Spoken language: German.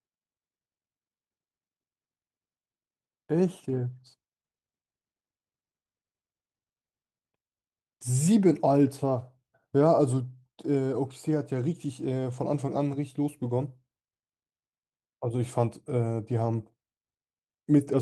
Echt? Ja. Sieben, Alter. Ja, also äh, OKC hat ja richtig äh, von Anfang an richtig losbegonnen. Also ich fand, äh, die haben mit,